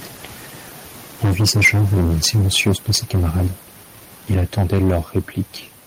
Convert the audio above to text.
Envisageant les mines silencieuses de ses camarades, il attendait leur réplique.